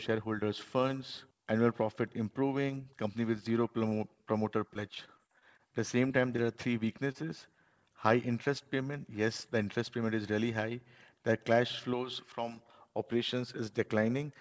shareholders' funds. Annual profit improving. Company with zero promoter pledge. At the same time, there are three weaknesses. High interest payment, yes, the interest payment is really high. Their cash flows from operations is declining.